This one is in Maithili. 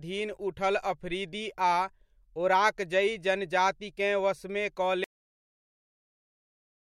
अधीन उठल अफ्रीदी आ ओराकजइ जनजातिकेँ वशमे कऽ